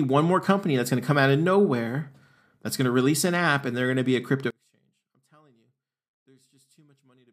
one more company that's going to come out of nowhere that's going to release an app and they're going to be a crypto exchange. I'm telling you, there's just too much money to